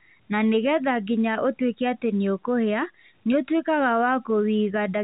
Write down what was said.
na nĩgetha nginya ũtuĩke atĩ nĩũkũhĩa nĩ ũtuĩkaga wa kũwĩiga